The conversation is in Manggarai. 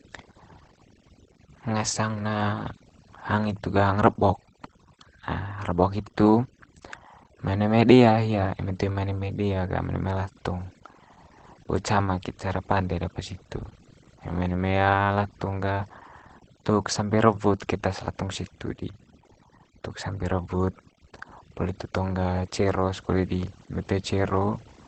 ngasang ne hang hitu ga hang rebok. Nah, rebok hitu mai one mai dea hia eme toe mai one mai dea ga mai one mai latung, bo cama kid cara pande'd apa situ. Eme one mai latung ga tuk sampe rewut keta latung situ di, tuk sampe rewut poli hitu tong ga cero's kole di eme toe cero,